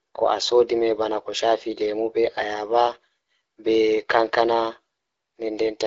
blender,